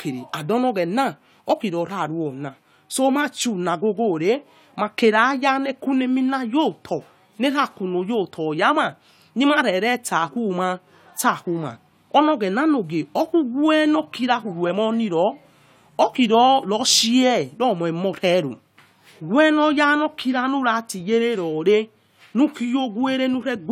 and onor oghens okhirora ruona so omachi unagogore, matkers yanekueminasgoto nevekunoyota yama nimavere stakuuma strkuma onoghe ranogie okiwe miruemoniro okiro shie omoimorery weñoyanoki ra umati yeverore mukhiowere